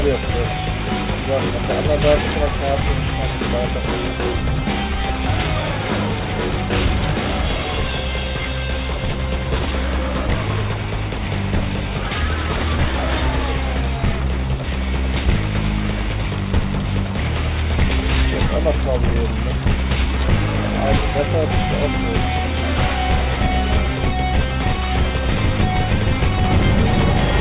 wir jetzt auf der anderen Seite von der Karte kannst du weiter. Jetzt ne? auch noch kaum ne? Also besser als ich ausnehme.